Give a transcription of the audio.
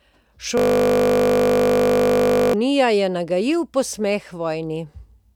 simfonija je nagajiv posmeh vojni.